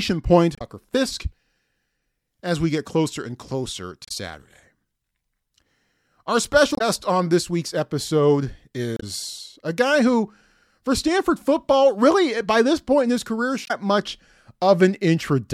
point Tucker Fisk as we get closer and closer to Saturday. Our special guest on this week's episode is a guy who for Stanford football, really, by this point in his career, that much of an introduction.